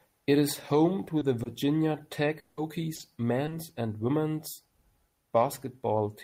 It is home to the Virginia Tech Hokies men's and women's basketball